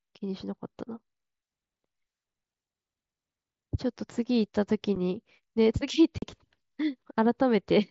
気にしなかったな。ちょっと次行った時に、ね、次行ってき、改めて